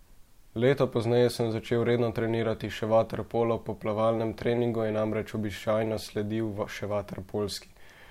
Leto pozneje sem začel redno trenirati še vaterpolo, po plavalnem treningu je namreč običajno sledil še vaterpolski.